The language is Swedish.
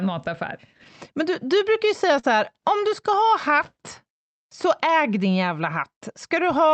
en mataffär. Men du, du brukar ju säga så här, om du ska ha hatt, så äg din jävla hatt. Ska du ha